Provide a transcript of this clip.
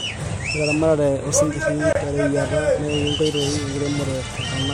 Ore eramatare osingir toreyiata naenkoitoi enkiremore etenakata.